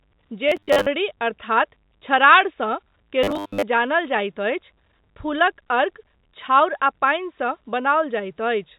जे चरड़ी अर्थात छराडसँ के रूपमे जानल जाइत अछि, फूलक अर्क, छाउर आ पानि सँ बनाओल जाइत अछि।